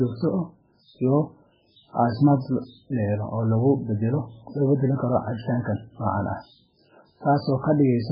joogto ah iyo doorashooyin caafimaad leh oo loogu beddeli karo cabitaanada noocan ah. Taso kadigesysa